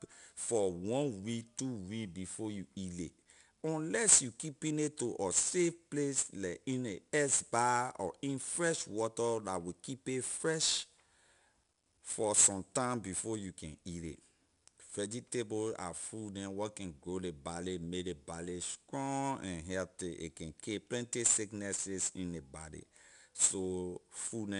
for one week two week before you eat ley unless you keeping it to a safe place like in ley ice bah or in fresh water la wey keep it fresh for some time before you can eat ley vegetable are food neh where can grow ley body may ley body strong and healthy a can kay plenty sicknesses in ley body so food neh